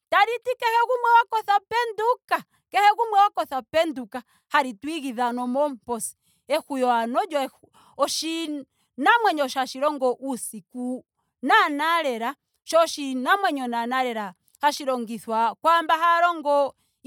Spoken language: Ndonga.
taliti kehe gumwe wa kotha penduka kehe gumwe wa kotha penduka. hali tu igidha ano moomposi. Ehwiyu ano olyo ehwi oshi namwenyo sha- hashi longo uusiku naana lela. sho oshinamwenyo naana lela hashi longithwa kwaamba haya longo